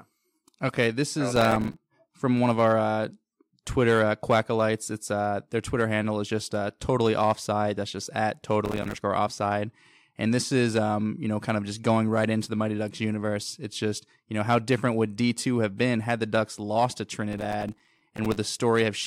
Okay, this is okay. um from one of our uh, Twitter uh, quackalites. It's uh their Twitter handle is just uh, totally offside. That's just at totally underscore offside. And this is um you know kind of just going right into the Mighty Ducks universe. It's just you know how different would D two have been had the Ducks lost to Trinidad, and would the story have